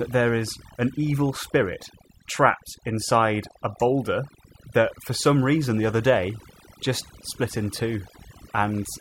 that there is an evil spirit trapped inside a boulder that, for some reason, the other day just split in two and